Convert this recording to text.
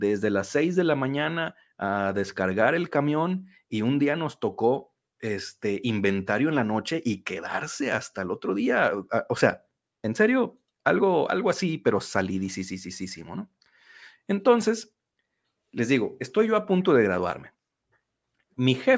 desde las 6 de la mañana a descargar el camión y un día nos tocó este inventario en la noche y quedarse hasta el otro día, o sea, en serio, algo, algo así, pero salidísimo, ¿no? Entonces, les digo, estoy yo a punto de graduarme. Mi